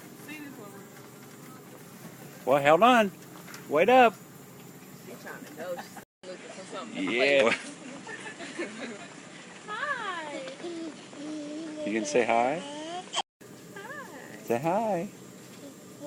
Well, hold on. Wait up. She's trying to go. She's, looking for something. Yeah, boy. Hi. You gonna say hi? Hi. Say hi.